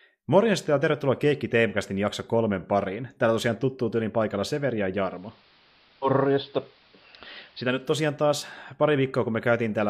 Morjesta ja tervetuloa Keikki Teemkästin jakso kolmen pariin. Täällä tosiaan tuttuu tyylin paikalla Severi ja Jarmo. Morjesta. Sitä nyt tosiaan taas pari viikkoa, kun me käytiin täällä